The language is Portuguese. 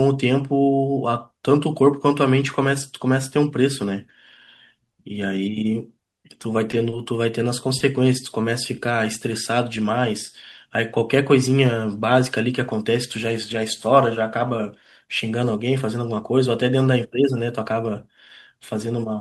o tempo, a- tanto o corpo quanto a mente começa, começa a ter um preço, né? E aí tu vai tendo, tu vai tendo as consequências, tu começa a ficar estressado demais, aí qualquer coisinha básica ali que acontece, tu já, já estoura, já acaba xingando alguém, fazendo alguma coisa, ou até dentro da empresa, né, tu acaba fazendo uma,